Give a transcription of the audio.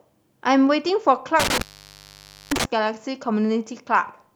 I am waiting for Clarke Galaxy Community Club